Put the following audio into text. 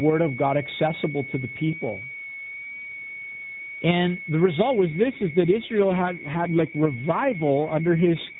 Word of God accessible to the people. And the result was this is that Israel had, had like revival under his